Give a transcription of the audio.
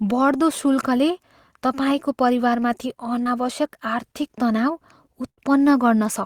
बढ्दो शुल्कले तपाईँको परिवारमाथि अनावश्यक आर्थिक तनाव उत्पन्न गर्न